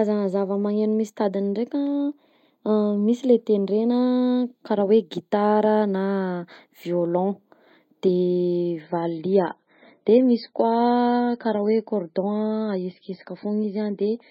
Karazana zava-magnegno misy tadiny ndraika an: misy le tendrena karaha hoe gitara a, na violon, de valiha, de misy koa karaha hoe cordon ahesikasika fôgna izy de